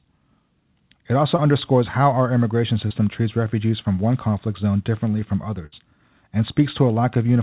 It also underscores how our immigration system treats refugees from one conflict zone differently from others, and speaks to a lack of